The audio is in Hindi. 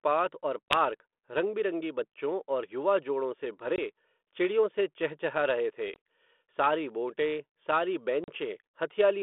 और पार्क, रंग बिरंगे बच्चों, और युवा जोड़ों से भरे, चिड़ियों से चह चहा रहे थे, सारी बोटें सारी बैंचें, हथिया लीं